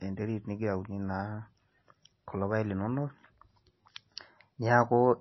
enterit nigira aunie naa kulo paek linonok neeku